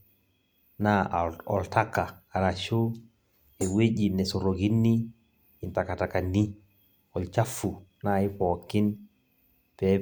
naa oltaka. Arashu ewueji nesotokini intakatakani, olchafu nai pookin pepoi